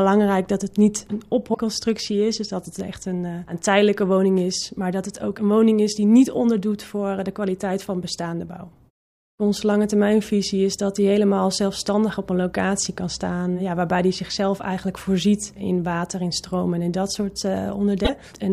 belangrijk dat het niet een ophokconstructie is, dus dat het echt een, eh, een tijdelijke woning is, maar dat het ook een woning is die niet onderdoet voor de kwaliteit van bestaande bouw. Onze lange termijnvisie is dat hij helemaal zelfstandig op een locatie kan staan. Ja, waarbij hij zichzelf eigenlijk voorziet in water, in stromen en in dat soort eh, onderdelen. En